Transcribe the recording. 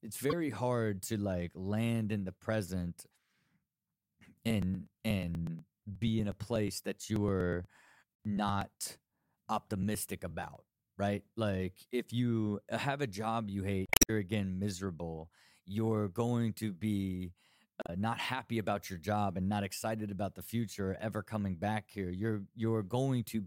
it's very hard to like land in the present and and be in a place that you're not optimistic about right like if you have a job you hate here again miserable you're going to be uh, not happy about your job and not excited about the future ever coming back here you're you're going to